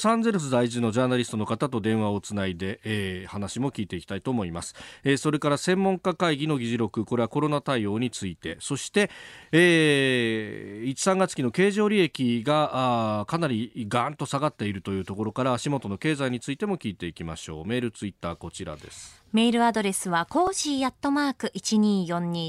サンゼルス在住のジャーナリストの方と電話をつないで、えー、話も聞いていきたいと思います。えそれから専門家会議の議事録、これはコロナ対応について、そして、えー、1、3月期の経常利益益がかなりガーンと下がっているというところから足元の経済についても聞いていきましょうメールツイッターこちらですメールアドレスはコージーアットマーク 1242.com。